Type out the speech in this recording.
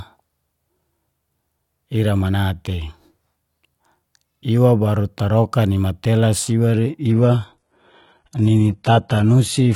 ira mana tei, ira baru taroka ni matelas iwa re nini tatanusi